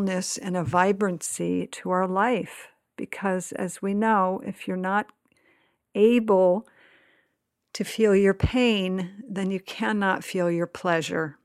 and a vibrancy to our life. Because as we know, if you're not able to feel your pain, then you cannot feel your pleasure.